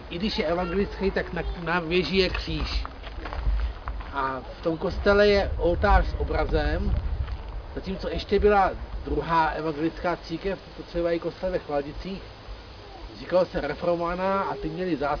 i když je evangelický, tak na, na věži je kříž. A v tom kostele je oltář s obrazem, zatímco ještě byla druhá evangelická církev, to třeba i kostel ve Chvaldicích, říkalo se reformovaná a ty měli zásadu,